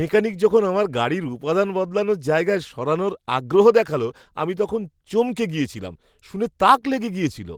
Mechanic যখন আমার গাড়ির উপাদান বদলানোর জায়গায় সারানোতে আগ্রহ দেখাল, আমি তখন চমকে গেছিলাম। শুনে তাক লেগে গেছিল।